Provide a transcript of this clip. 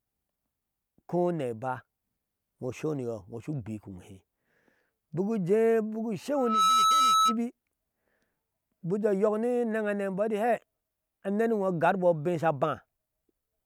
kona ba, wosogou bobaka hewo ati kone ba shewonyo wosu gwik uwehea bukujee buku shewoni buku soni cibi bija yok ne nen hane